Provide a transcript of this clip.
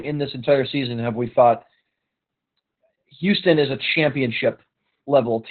in this entire season have we thought houston is a championship level